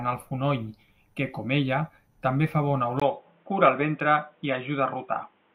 en el fonoll, que, com ella, també fa bona olor, cura el ventre i ajuda a rotar.